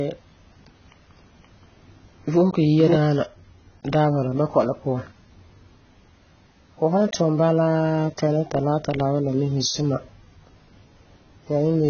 vo'osego yiadaana dabeserɛ bakɔi la puan. Fu san tum balaam Tɛni, Talaata, Laareba, Lamisi Zuma nyaa yiimbeere